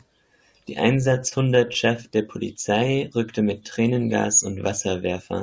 Die Einsatzhundertschaft der Polizei rückte mit Tränengas und Wasserwerfer